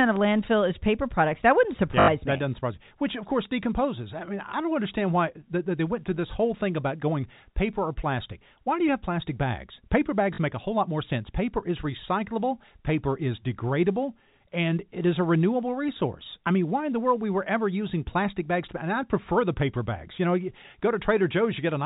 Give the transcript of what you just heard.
of landfill is paper products. That wouldn't surprise yeah, me. That doesn't surprise me. Which, of course, decomposes. I mean, I don't understand why th- they went through this whole thing about going paper or plastic. Why do you have plastic bags? Paper bags make a whole lot more sense. Paper is recyclable, paper is degradable and it is a renewable resource. I mean, why in the world we were ever using plastic bags? To, and I'd prefer the paper bags. You know, you go to Trader Joe's, you get a